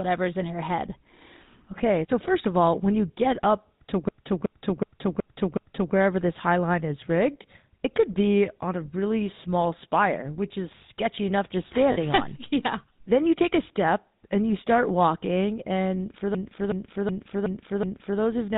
whatever's in your head. Okay, so first of all, when you get up to wherever this highline is rigged, it could be on a really small spire, which is sketchy enough just standing on. yeah. Then you take a step and you start walking. And for those who've